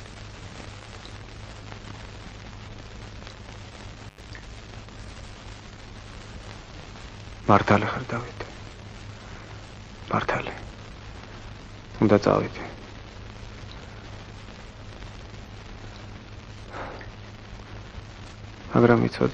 უნდა წავიდე. მაგრამ იცოდე,